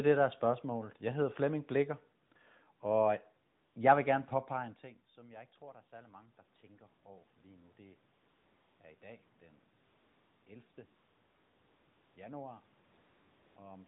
det, der er spørgsmålet. Jeg hedder Flemming Blikker, og jeg vil gerne påpege en ting, som jeg ikke tror, der er særlig mange, der tænker over lige nu. Det er i dag den 11. januar, og om